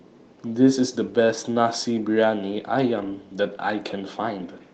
This IS The Best Nasi Briyani Ayam that I Can Find